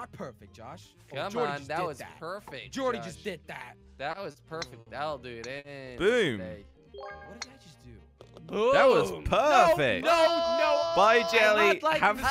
perfect, Josh. Oh, Come Jordi on, that was that. perfect. Jordi Josh. just did that. That was perfect. That'll do it in. Boom. Today. What did I just do? Boom. That was perfect. No, no. no. Bye, Jelly. Like Have